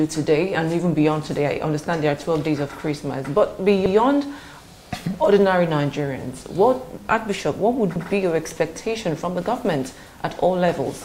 today and even beyond today. I understand there are 12 days of Christmas, but beyond ordinary Nigerians, what, Archbishop, what would be your expectation from the government at all levels